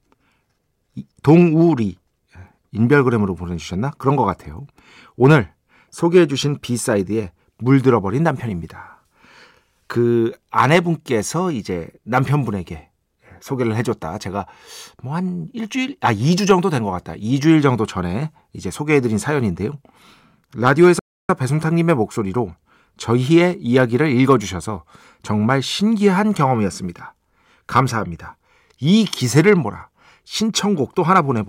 동우리 인별그램으로 보내주셨나? 그런 것 같아요. 오늘 소개해주신 비사이드의 물들어버린 남편입니다. 그 아내분께서 이제 남편분에게 소개를 해줬다. 제가 뭐 한 일주일, 아, 2주 정도 된 것 같다. 2주일 정도 전에 이제 소개해드린 사연인데요. 라디오에서 배송탁님의 목소리로 저희의 이야기를 읽어주셔서 정말 신기한 경험이었습니다. 감사합니다. 이 기세를 몰아 신청곡도 하나